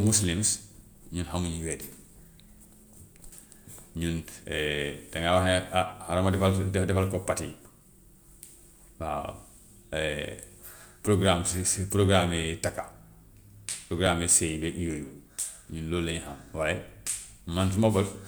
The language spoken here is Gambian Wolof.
muslims ñun xamuñu wedding, ñun dangaa wax ne ah xaaral ma defal ko de- defal ko party waaw, programme si si programme i takka programme mu sëyi beeg yooyu ñun loolu lañu xam, waaye man suma bos